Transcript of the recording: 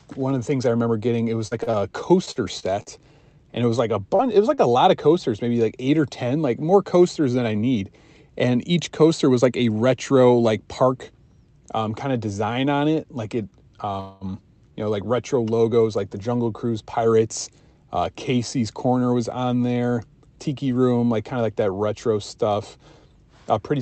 one of the things I remember getting, it was like a coaster set. And it was like a bun, it was like a lot of coasters, maybe like eight or 10, like more coasters than I need. And each coaster was like a retro, like park um, kind of design on it. Like it, um, you know, like retro logos, like the Jungle Cruise Pirates, uh, Casey's Corner was on there, Tiki Room, like kind of like that retro stuff. Uh, pretty